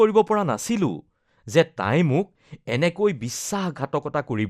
কৰিব পৰা নাছিলো যে তাই মোক এনেকৈ বিশ্বাসঘাতকতা কৰিব।